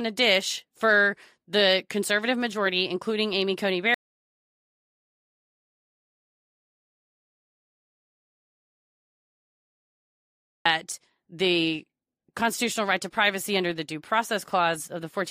a dish for the conservative majority, including Amy Coney Barrett, that the constitutional right to privacy under the due process clause of the 14th